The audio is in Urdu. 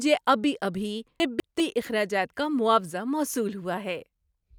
مجھے ابھی ابھی طبی اخراجات کا معاوضہ موصول ہوا ہے۔